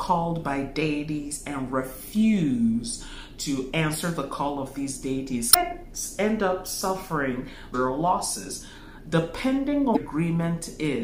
called by deities and refuse to answer the call of these deities can end up suffering material losses depending on agreement